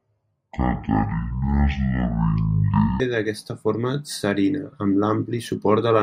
Caterina esdevingué d'aquesta forma tsarina amb l'ampli suport de